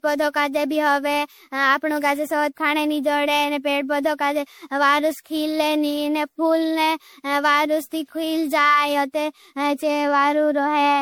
पधो काजे भी होवे। आपनुं गार सोहत खाने नी जोडे। ने पेड़ पधो काजे, वारुस खील ले नी। ने फूल ने वारुस ती खुईल जाए। यो त ने जे वारु रोहे।